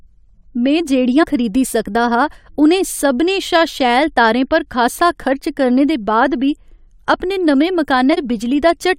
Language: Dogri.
में जेह्ड़ियां खरीदी सकदा हा उ'नें सभनें शा शैल तारें पर खासा खर्च करने दे बाद बी अपने नमें मकानै च बिजली दा झटका